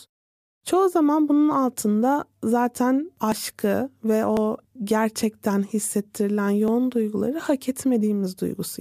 Çoğu zaman bunun altında zaten aşkı ve o gerçekten hissettirilen yoğun duyguları hak etmediğimiz duygusu